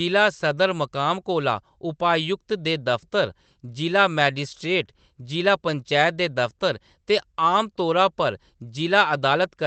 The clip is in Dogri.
जिला सदर-मकाम कोला उपायुक्त दे दफतर, जिʼला मजिस्ट्रेट, जिला पंचैत दे दफतर ते आमतौरा पर इक जिला अदालत